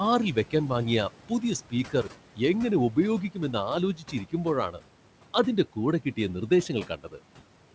കാറിൽ വെക്കാൻ വാങ്ങിയ പുതിയ സ്പീക്കർ എങ്ങനെ ഉപയോഗിക്കും എന്ന് ആലോചിച്ചിരിക്കുമ്പോഴാണ് അതിൻ്റെ കൂടെ കിട്ടിയ നിർദ്ദേശങ്ങൾ കണ്ടത്,